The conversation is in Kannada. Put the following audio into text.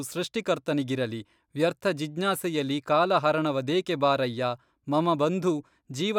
ಸೃಷ್ಟಿಕರ್ತನಿಗಿರಲಿ ವ್ಯರ್ಥ ಜಿಜ್ಞಾಸೆಯಲಿ ಕಾಲಹರಣವದೇಕೆಬಾರಯ್ಯ ಮಮ ಬಂಧು ಜೀವನ